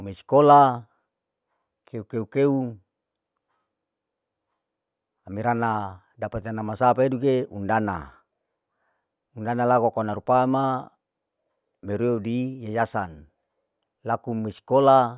mi skola keu keu keu ami rana dapate nama sapa peduke undana, undala pokona rupa ma merou di yayasan, laku mi skola,